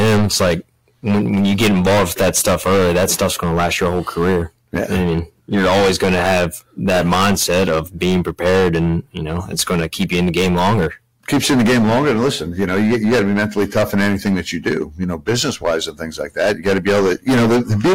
him, it's like when when you get involved with that stuff early, that stuff's gonna last your whole career. Yeah. I mean, you're always going to have that mindset of being prepared, and you know it's going to keep you in the game longer. Keeps you in the game longer. And listen, you know, you you got to be mentally tough in anything that you do. You know, business wise and things like that. You got to be able to. You know, the, the beauty